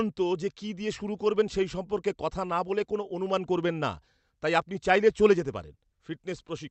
ক্লান্ত যে কী দিয়ে শুরু করবেন সেই সম্পর্কে কথা না বলে কোন অনুমান করবেন না, তাই আপনি চাইলে চলে যেতে পারেন! ফিটনেস প্রশিক্ষক